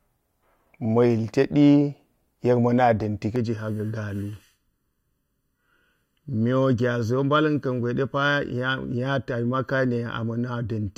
ma̱ yil tedi, yek ma̱ na da̱nti ka leha ga̱ galu, miyo gaaʒi niye mbala̱n ka̱n gwe de pa nya taimakani yek a ma̱na da̱nti